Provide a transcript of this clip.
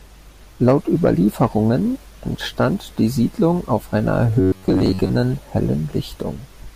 Laut Überlieferungen entstand die Siedlung auf einer erhöht gelegenen, hellen Lichtung.